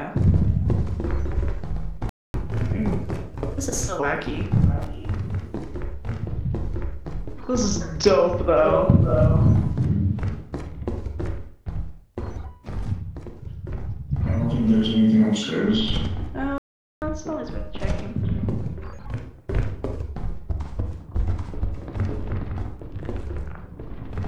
This is so wacky. This is dope though. though. I don't think there's anything upstairs. Oh, it's always worth checking.